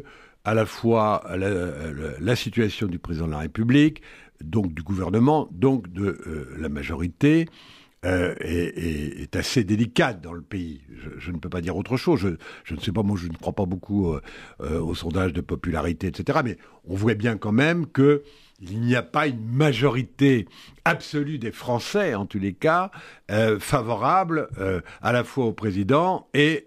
à la fois la, situation du président de la République, donc du gouvernement, donc de euh, la majorité, euh, est, assez délicate dans le pays. Je, ne peux pas dire autre chose. Je, ne sais pas, moi je ne crois pas beaucoup euh, aux sondages de popularité, etc. Mais on voit bien quand même qu'il n'y a pas une majorité absolue des Français, en tous les cas, favorable à la fois au président et,